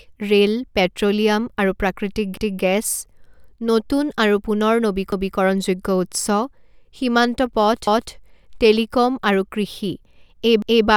rail, petroleum আৰু প্ৰাকৃতিক gas, নতুন আৰু পুণৰ্নবীকৰণযোগ্য উৎস, সীমান্ত পথ, টেলিকম আৰু কৃষি এই